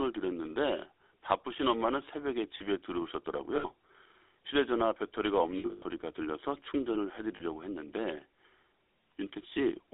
드렸는데 바쁘신 엄마는 새벽에 집에 들어오셨더라고요. 휴대전화 배터리가 없는 소리가 들려서 충전을 해드리려고 했는데 윤택 씨